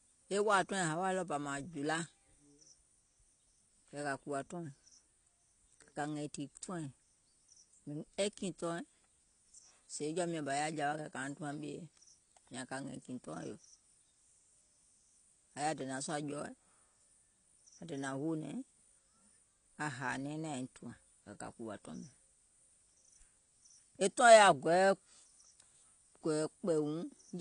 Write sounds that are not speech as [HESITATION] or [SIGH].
E wȧȧ tɔɔ̀ɛŋ hawȧ ɗɔɔbȧ mȧȧŋ july, kɛ̀ kȧ kùwȧ tɔùŋ, [UNINTELLIGIBLE] sèè jɔ̀ȧ miɔ̀ŋ bȧ yaȧ jawa kɛ̀ kȧuŋ tùàŋ mìè, [UNINTELLIGIBLE] ȧŋ yaȧ dènȧŋ sùȧ jɔɔɛ̀, aŋ dènȧŋ hoònɛ̀ŋ, aaŋ hȧȧ nɛɛnɛŋ aim tùȧŋ, kɛ̀ kȧ kùwȧ tɔùŋ mɛ̀, e tɔùɛŋ yaȧ [HESITATION] gɔɛɛ kpɛ̀ɛ̀ùŋ